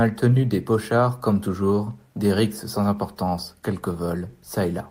Maltenu Des pochards, comme toujours… des rixes sans importance… quelques vols… çà et là…